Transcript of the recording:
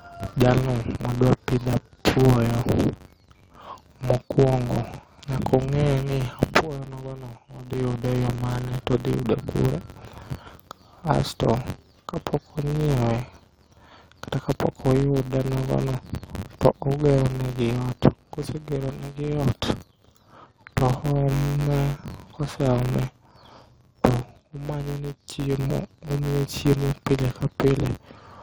Jalno madwapidho apuoyo mokuongo nyakong'eni apuoyonogono odhiyudeyo e yoo mane todhiyude kure asto kapokinyiewe kata kapokoyude nogono to ogeronegi ot, kosegeronegi ot oome, koseome to omanyone chiemo, omiye chiemo pile ka pile